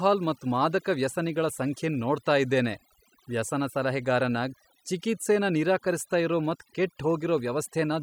ಮತ್ ಮಾದಕ ವ್ಯಸನಿಗಳ ಸಂಖ್ಯೆನ್ ನೋಡ್ತಾ ಇದ್ದೇನೆ ವ್ಯಸನ ಸಲಹೆಗಾರನಾಗ್, ಚಿಕಿತ್ಸೆನ ನಿರಾಕರಿಸ್ತಾ ಇರೋ ಮತ್ ಕೆಟ್ ಹೋಗಿರೋ ವ್ಯವಸ್ಥೆನ